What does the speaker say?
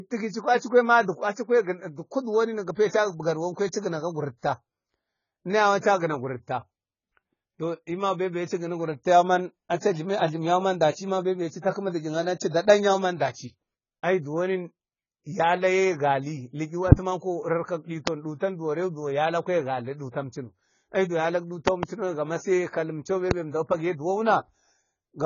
yiptikeci aci aci kwaya madga aci aci duku duwani ke peci abu garwoni aciknaga garutta niya acavira gurutta eman bebe aciknu gurutta yauman aci a jlami ajlumi yauman, daci ma bebe aci takemi deyik ada aci da dan yauman daci ai duwain yala yee gali li yiwatu manko dituwatu ai de yalak ditamcinaye ga mase kamen cuno bebe emda page duwuna